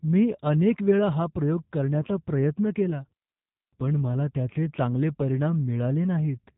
मी अनेक वेळा हा प्रयोग करण्याचा प्रयत्न केला पण मला त्याचे चांगले परिणाम मिळाले नाहीत.